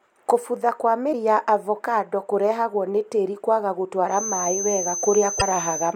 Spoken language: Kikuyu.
kũbutha kwa mĩri ya avocado kũrehagwo nĩ tĩĩri kwaga gũtwara maĩ wega kũrĩa kwarahaga